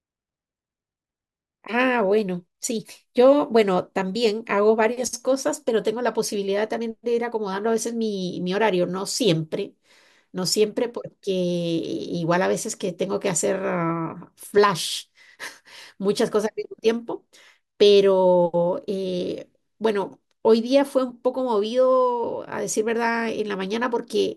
Ah, bueno, sí. Yo, bueno, también hago varias cosas, pero tengo la posibilidad también de ir acomodando a veces mi, mi horario, no siempre, no siempre porque igual a veces que tengo que hacer ah, flash. muchas cosas al mismo tiempo, pero eh, bueno, hoy día fue un poco movido, a decir verdad, en la mañana porque